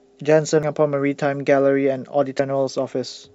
Jansen Singapore Maritime Gallery and Auditors General's Office